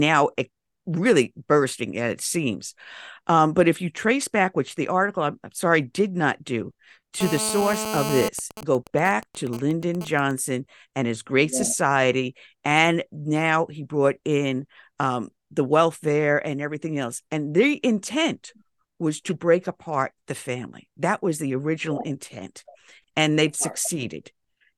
now really bursting at its seams um, but if you trace back which the article I'm, I'm sorry did not do to the source of this go back to lyndon johnson and his great yeah. society and now he brought in um, the welfare and everything else. And the intent was to break apart the family. That was the original intent. And they've succeeded.